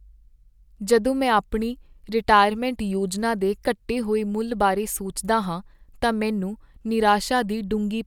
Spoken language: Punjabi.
ਜਦੋਂ ਮੈਂ ਆਪਣੀ ਰਿਟਾਇਰਮੈਂਟ ਯੋਜਨਾ ਦੇ ਘਟੇ ਹੋਏ ਮੁੱਲ ਬਾਰੇ ਸੋਚਦਾ ਹਾਂ ਤਾਂ ਮੈਨੂੰ ਨਿਰਾਸ਼ਾ ਦੀ ਡੂੰਘੀ